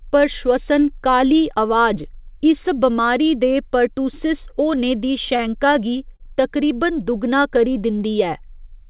उप्पर श्वसन 'काली' अवाज इस बमारी दे पर्टुसिस होने दी शैंका गी तकरीबन दुगना करी दिंदी ऐ।